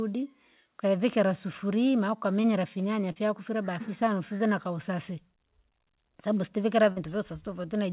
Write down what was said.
kidudi! Ukaivikira sufuri ma ukamenyara finyanya fyako vila bafisa nufife na kausasi. Sabu sitivikira vyosi tofauti najo